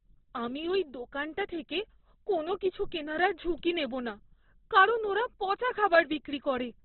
আমি ওই দোকানটা থেকে কোনওকিছু কেনার আর ঝুঁকি নেবো না কারণ ওরা পচা খাবার বিক্রি করে।